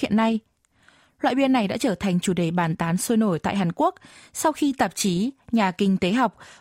hiện nay. Loại bia này đã trở thành chủ đề bàn tán sôi nổi tại Hàn Quốc sau khi tạp chí Nhà Kinh tế học